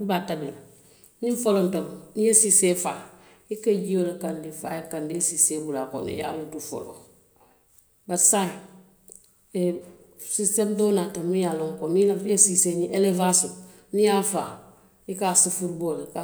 tabilaa, niŋ folonto mu, niŋ i ye siisee faa, i ka jio le kandi fo a ye kandi i ye siisee bula a konoi ye a batu foloo. Bari saayiŋ, he sisiteemu doo naata mu ye a loŋ ko, niŋ i lafita siisee ñiŋ elewaasoo niŋ ye a faa i ka suufaa boo le, ka